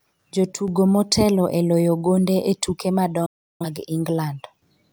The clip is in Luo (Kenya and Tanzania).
jotugo motelo e loyo gonde e tuke madongo mag Ingland